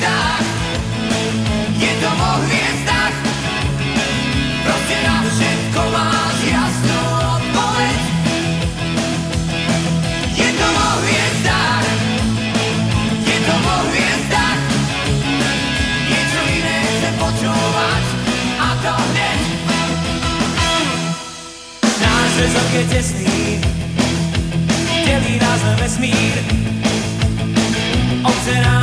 Řezok je těsný, dělí nás vesmír, obře nám